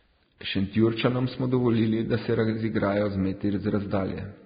Šentjurčanom smo dovolili, da se razigrajo z meti z razdalje.